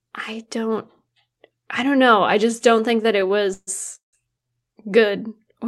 I don't I don't know. I just don't think that it was good